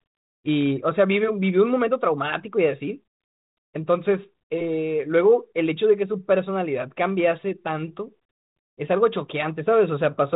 y, o sea, vive, vivió un momento traumático y así. Entonces, eh, luego el hecho de que su personalidad cambiase tanto es algo choqueante, ¿sabes? O sea, pasó